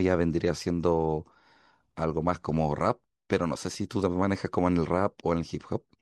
ya vendría siendo algo más como rap, pero no sé si tú te manejas como en el rap o en el hip hop.